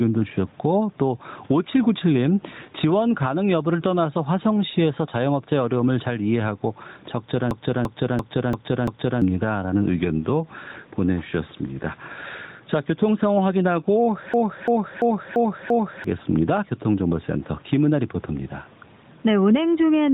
의견도 주셨고 또5797 님, 지원 가능 여부를 떠나서 화성시에서 자영업자의 어려움을 잘 이해하고 적절한 듭니다라는 의견도 보내 주셨습니다. 자, 교통 상황 확인하고 하겠습니다. 교통정보센터 김은아 리포터입니다. 네, 운행 중에는